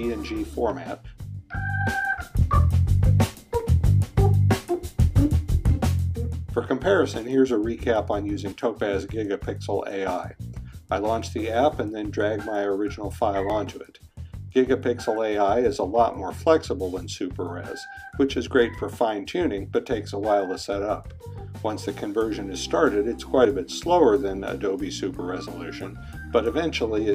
DNG format For comparison, here's a recap on using Topaz Gigapixel AI. I launch the app and then drag my original file onto it. Gigapixel AI is a lot more flexible than SuperRes, which is great for fine-tuning but takes a while to set up. Once the conversion is started, it's quite a bit slower than Adobe Super Resolution, but eventually it